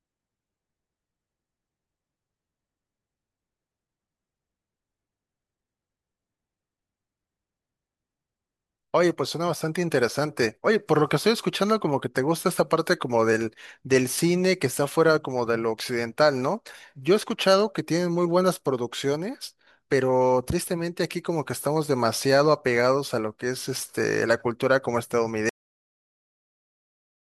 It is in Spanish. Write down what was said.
Oye, pues suena bastante interesante. Oye, por lo que estoy escuchando, como que te gusta esta parte como del, del cine que está fuera como de lo occidental, ¿no? Yo he escuchado que tienen muy buenas producciones, pero tristemente aquí como que estamos demasiado apegados a lo que es este, la cultura como estadounidense,